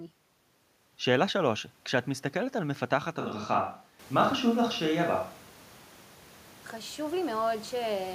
שאלה שלוש, כשאת מסתכלת על מפתחת הדרכה, מה חשוב לך שיהיה בה? חשוב לי מאוד שיהיה